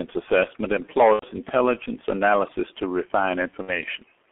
assessment employs intelligence analysis to refine information.